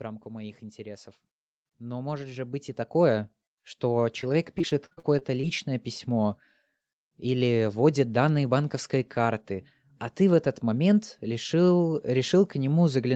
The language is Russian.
рамку моих интересов. Но может же быть и такое, что человек пишет какое-то личное письмо или вводит данные банковской карты – а ты в этот момент решил, решил к нему заглянуть